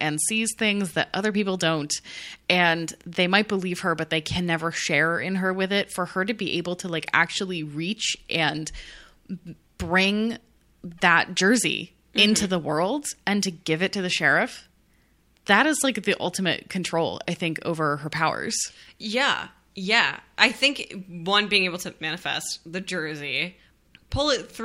and sees things that other people don't and they might believe her but they can never share in her with it for her to be able to like actually reach and bring that jersey mm-hmm. into the world and to give it to the sheriff that is like the ultimate control i think over her powers yeah yeah i think one being able to manifest the jersey pull it